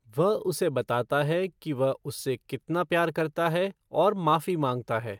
वह उसे बताता है कि वह उससे कितना प्यार करता है और माफी मांगता है।